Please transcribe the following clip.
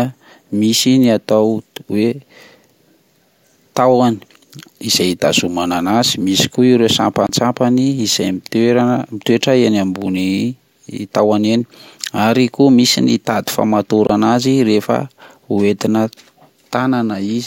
misy ny atao oe taohany izay hitazomana azy, misy ko ireo sampasampany izay mitoerana mi- toetra eny ambony taohany eny ary koa misy ny tady famatorana azy rehefa ho entina tanana